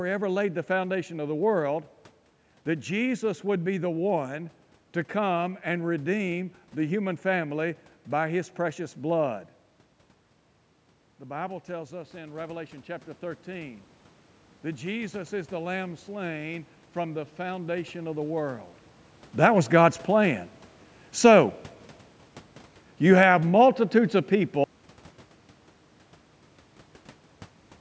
He ever laid the foundation of the world that Jesus would be the one to come and redeem the human family by His precious blood. The Bible tells us in Revelation chapter 13 that Jesus is the Lamb slain from the foundation of the world. That was God's plan. So, you have multitudes of people